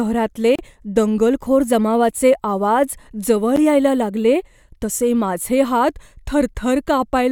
शहरातले दंगलखोर जमावाचे आवाज जवळ यायला लागले तसे माझे हात थरथर कापायला